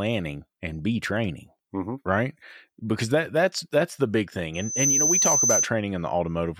planning and b training, mm-hmm. right? Because that that's that's the big thing. And and you know, we talk about training in the automotive